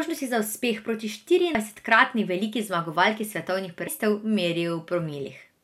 možnosti za uspeh proti štiriindvajsetkratni veliki zmagovalki svetovnih prvenstev merijo v promilih.